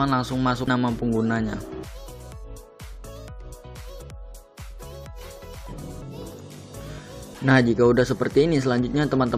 langsung masukkan nama penggunanya. Nah, jika udah seperti ini, selanjutnya teman-teman